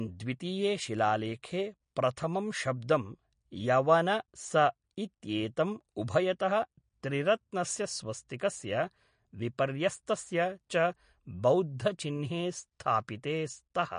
द्वितीये शिलालेखे प्रथमं शब्दं यवन स इत्येतम् उभयतः त्रिरत्नस्य स्वस्तिकस्य विपर्य्यस्तस्य च बौद्धचिह्ने स्थापिते स्तः।